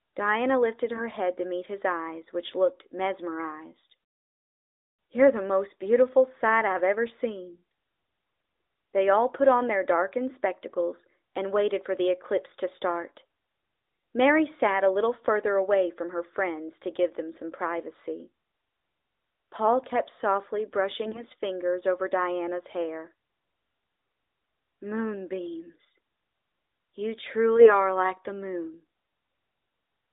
Diana lifted her head to meet his eyes, which looked mesmerized. You're the most beautiful sight I've ever seen. They all put on their darkened spectacles and waited for the eclipse to start. Mary sat a little further away from her friends to give them some privacy. Paul kept softly brushing his fingers over Diana's hair. Moonbeams. You truly are like the moon.